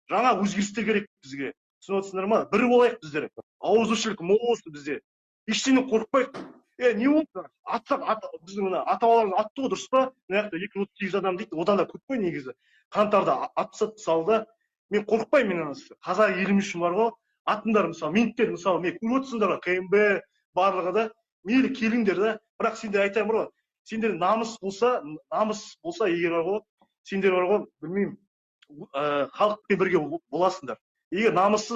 жаңа өзгерістер керек бізге түсініп отырсыңдар ма бір болайық біздер ауызбіршілік мол болсын бізде ештеңе қорықпайық е не болды атсақ ат, біздің мына ата бабаларымыз атты ғой дұрыс па мына жақта екі жүз отыз сегіз адам дейді одан да көп қой негізі қаңтарда тастады мысалы да мен қорықпаймын мен анасы қазақ елім үшін бар ғой атыңдар мысалы менттер мысалы мен көріп отырсыңдар ғой кмб барлығы да мейлі келіңдер да бірақ сендер айтамын ғой сендер намыс болса намыс болса егер бар ғой сендер бар ғой білмеймін ә, халықпен бірге боласыңдар егер намыссыз